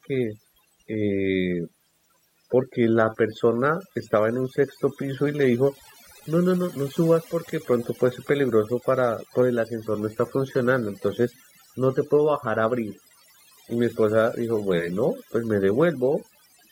porque, eh, porque la persona estaba en un sexto piso y le dijo, no, no, no, no subas porque pronto puede ser peligroso para, por el ascensor no está funcionando, entonces no te puedo bajar a abrir. Y mi esposa dijo, bueno, pues me devuelvo.